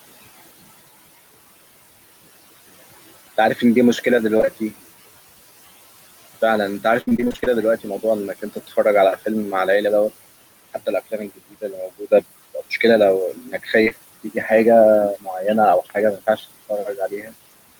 انت عارف ان دي مشكله دلوقتي فعلا انت عارف ان دي مشكله دلوقتي موضوع انك انت تتفرج على فيلم مع العيله دوت حتى الافلام الجديده اللي موجوده بتبقى مشكله لو انك خايف تيجي حاجه معينه او حاجه ما ينفعش تتفرج عليها